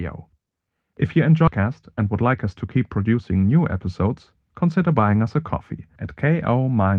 If you enjoy podcast and would like us to keep producing new episodes, consider buying us a coffee at ko-fi.com